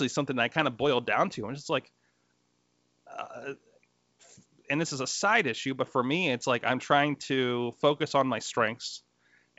something that I kind of boiled down to. And it's like, uh, and this is a side issue, but for me, it's like I'm trying to focus on my strengths.